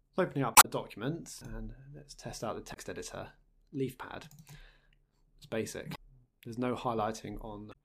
So opening up document and let's test out the text editor, LeafPad. It's basic. There's no highlighting on